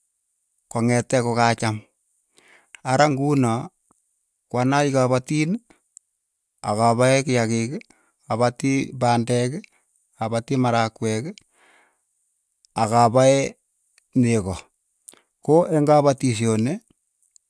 kong'ete kokacham, ara nguno ko ane aii kapatiin akapae kiakiik, apatii pandeek, apatii marakwek akapae neko, ko en' kapatishoni,